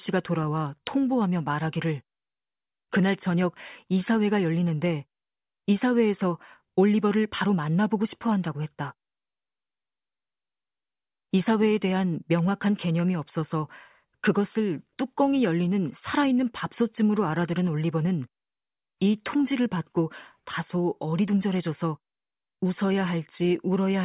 씨가 돌아와 통보하며 말하기를 그날 저녁 이사회가 열리는데 이사회에서 올리버를 바로 만나보고 싶어 한다고 했다. 이사회에 대한 명확한 개념이 없어서 그것을 뚜껑이 열리는 살아있는 밥솥쯤으로 알아들은 올리버는 이 통지를 받고 다소 어리둥절해져서 웃어야 할지 울어야